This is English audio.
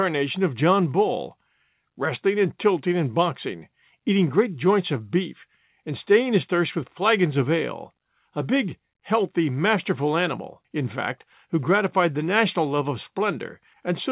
incarnation of John Bull, wrestling and tilting and boxing, eating great joints of beef, and staying his thirst with flagons of ale, a big, healthy, masterful animal, in fact, who gratified the national love of splendor, and stood